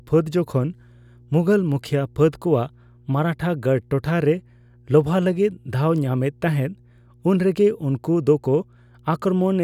ᱯᱷᱟᱹᱫ ᱡᱚᱠᱷᱚᱱ ᱢᱩᱜᱷᱚᱞ ᱢᱩᱠᱷᱤᱭᱟᱹ ᱯᱷᱟᱹᱫ ᱠᱚᱣᱟᱜ ᱢᱟᱨᱟᱴᱷᱟ ᱜᱟᱲ ᱴᱚᱴᱷᱟ ᱨᱮ ᱞᱚᱵᱷᱟᱣ ᱞᱟᱹᱜᱤᱛ ᱫᱷᱟᱣ ᱠᱚ ᱧᱟᱢᱮᱫ ᱛᱟᱦᱮᱫ ᱩᱱᱨᱮᱜᱮ ᱩᱱᱠᱩ ᱫᱚ ᱠᱚ ᱟᱠᱠᱨᱚᱢᱚᱱ